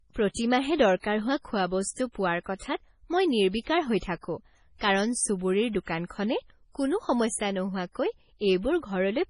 প্ৰতিমাহে দৰকাৰ হোৱা খোৱা বস্তু পোৱাৰ কথাত মই নিৰ্বিকাৰ হৈ থাকোঁ কাৰণ চুবুৰীৰ দোকানখনে কোনো সমস্যা নোহোৱাকৈ এইবোৰ ঘৰলৈ